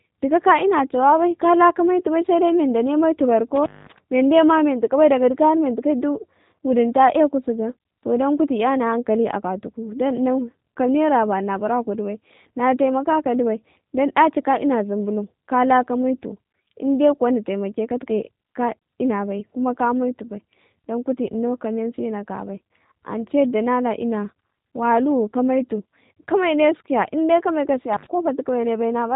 duka ka ina chawa bai kamaiti bai saida mendane maiti barkau mendaina mentuka bai daga duka har mentu kai du gudu e kusi gam to dan kuti yana hankali a ka tuku dan inau ka nera badu nabara kudi bai ina zumbulum kala kamaitu inde kuwa ka tukaye kamina bai ma ka maitu bai dan kuti unau kaman sena ka bai ance mandi nala ina walu kamai tu kamaine sukeya bai na nara kasiya ko fati ka waine bai na